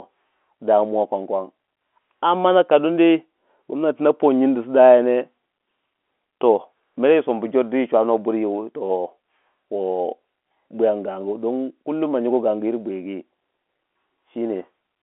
damuwa kwangkwang ammmana ka don dei ba pon nyindi si dayai ne, tohh mer in sombu jor diyi chwanoburi yiso buyan gangu don kullum ma nyingo gangiyur bwigwi shine.